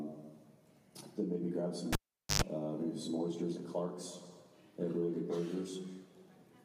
to maybe grab some uh, maybe some oysters at Clark's. They have really good burgers.